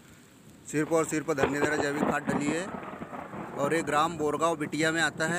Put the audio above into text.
सिर्फ और सिर्फ धरनीधरा जैविक खाद डली है और ये ग्राम बोरगांव बिटिया में आता है